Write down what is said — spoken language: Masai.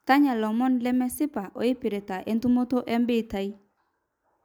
tanya ilomon lemesipa ooipirta entumoto ebiitia